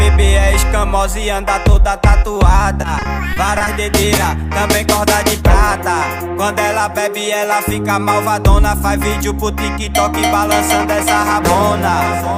bebê é escamosa e anda toda tatuada. Varas dedeira, também corda de prata. Quando ela bebe, ela fica malvadona. Faz vídeo pro TikTok balançando essa rabona.